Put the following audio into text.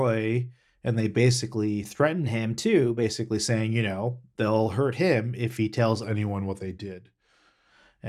roy and they basically threaten him too, basically saying, you know, they'll hurt him if he tells anyone what they did.